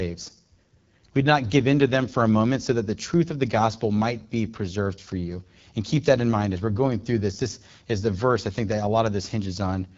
slaves. We'd not give in to them for a moment so that the truth of the gospel might be preserved for you. And keep that in mind as we're going through this. This is the verse I think that a lot of this hinges on,